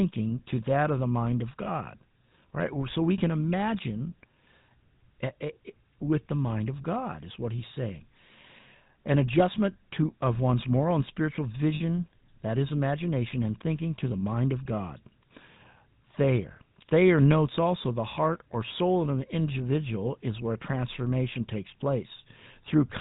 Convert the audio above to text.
thinking to that of the mind of God. Right? So we can imagine with the mind of God, is what he's saying. An adjustment to, of one's moral and spiritual vision, that is imagination and thinking, to the mind of God. Thayer. Thayer notes also the heart or soul of an individual is where transformation takes place through